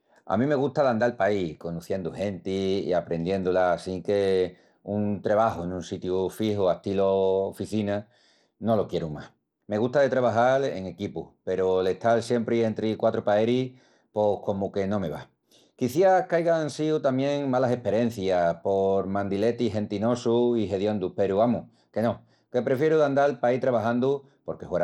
A mí me gusta d'andal paí conociendu genti i aprendiendu-la assinque un trebaju en un sitiu fiju astilu oficina, no lo quieru más. Me gusta de trebajal en equipu peru l'estal siempri entri quatru paeris pos comu que no me va. Quiciás qu'aigan síu tamién malas esperencias por mandiletis gentinosus i hediondus peru, amus, que no, que prefieru d'andal paí trebajandu porque